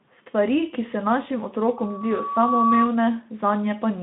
Stvari, ki se našim otrokom zdijo samoumevne, zanje pa